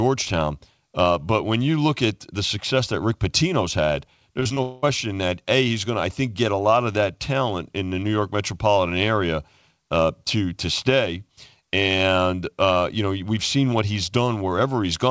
Georgetown. Uh, but when you look at the success that Rick Pitino's had, there's no question that a he's going to, I think, get a lot of that talent in the New York metropolitan area uh, to to stay. And, uh, you know, we've seen what he's done wherever he's